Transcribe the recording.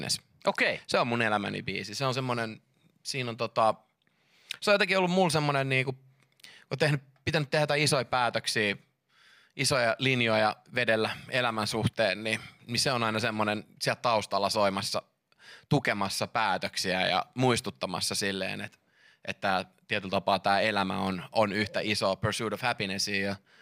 Okei. Okay. Se on mun elämäni biisi. Se on semmoinen, siinä on tota, se on jotenkin ollut mulla semmoinen niinku, kun tehnyt, pitänyt tehdä isoja päätöksiä – isoja linjoja vedellä elämän suhteen, niin, niin se on aina semmoinen siellä taustalla soimassa, tukemassa päätöksiä ja muistuttamassa silleen, että, että tietyllä tapaa tämä elämä on, on yhtä iso pursuit of happinessia ja